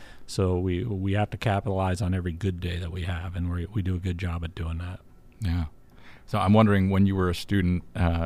So we we have to capitalize on every good day that we have, and we we do a good job at doing that. Yeah. So I'm wondering, when you were a student uh,